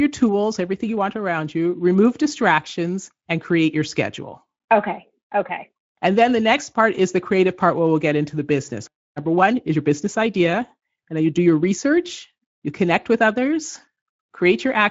your tools, everything you want around you, remove distractions, and create your schedule. Okay. Okay. And then the next part is the creative part where we'll get into the business. Number one is your business idea. And then you do your research, you connect with others, create your